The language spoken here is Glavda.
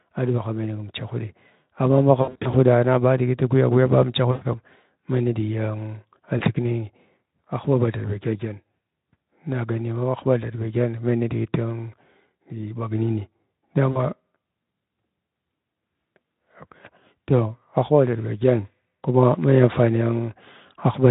aɗuva bagh chai ningha umchahuɗi amma magh unchahuɗa ana ɓa digit ka gwiya aɓa umchahuɗkam mai nidigi athikna ninghi a maghahuɓa thaɗ ba dyən mai nidigit tin digi ɓagnini dama toh agha hmɓa thaaɗ ba dgən kuma mai namfuniyan uba